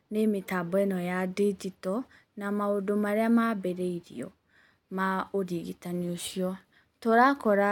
nĩ mĩtambo ĩno ya ndinjito, na maũndũ marĩa mambĩrĩirio ma ũrigitani ũcio. Tũrakora,